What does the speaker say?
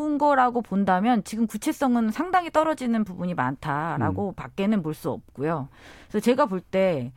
거라고 본다면 지금 구체성은 상당히 떨어지는 부분이 많다라고 음. 밖에는 볼 수 없고요. 그래서 제가 볼 때